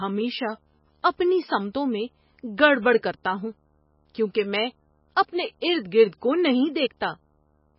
ہمیشہ اپنی سمتوں میں گڑبڑ کرتا ہوں کیونکہ میں اپنے ارد گرد کو نہیں دیکھتا۔